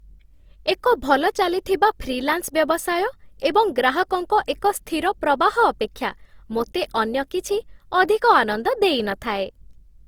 ଏକ ଭଲ ଚାଲିଥିବା ଫ୍ରିଲାନ୍ସ ବ୍ୟବସାୟ ଏବଂ ଗ୍ରାହକଙ୍କ ଏକ ସ୍ଥିର ପ୍ରବାହ ଅପେକ୍ଷା ମୋତେ ଅନ୍ୟ କିଛି ଅଧିକ ଆନନ୍ଦ ଦେଇନଥାଏ